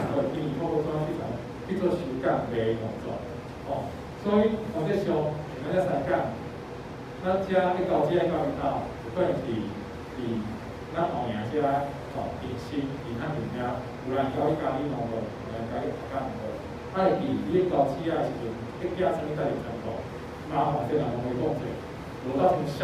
第二跑步参加比赛去做收工的工作，哦，所以我在想，咱在三讲，咱遮一到遮一到一到，不管是是咱后面遮。以前其他电影，有人搞伊家己弄弄，有人搞伊大家弄弄。啊，伊去伊去搞钱啊时阵，一枝啥物在伊拳头，麻烦生人可会讲者，无到时需